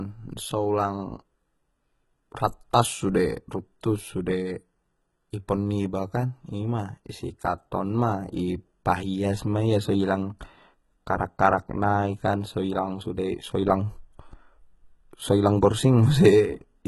so ulang rata sude rutu sude ipon niba kan ima sikat on ma i pahias ma ia so hilang karak karak nai kan so hilang sude so hilang so hilang gorsing muse